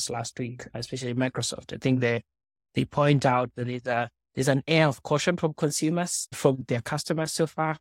last week, especially Microsoft. I think they they point out that there's, a, there's an air of caution from consumers, from their customers so far.